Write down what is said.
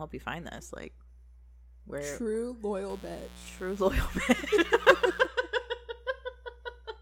help you find this. Like, where true loyal bitch, true loyal bitch.